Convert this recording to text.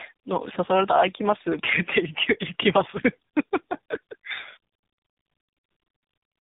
の誘われたら、あ、行きますって言って行き行きます。